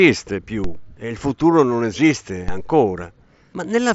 esiste più e il futuro non esiste ancora. Ma nella